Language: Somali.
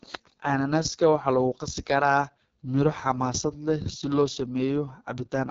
Cananaaska waxaa lagu qasi karaa midho xamaasad leh si loo sameeyo cabitaan